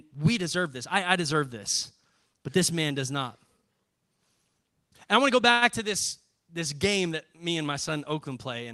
we deserve this. I, I deserve this. But this man does not. And I want to go back to this, this game that me and my son Oakland play and